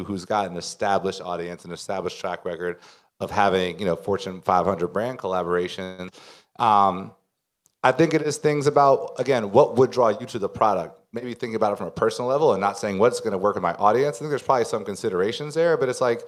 who's got an established audience, an established track record of having you know Fortune 500 brand collaborations. Um, I think it is things about, again, what would draw you to the product. Maybe thinking about it from a personal level and not saying what's going to work with my audience. I think there's probably some considerations there, but it's like,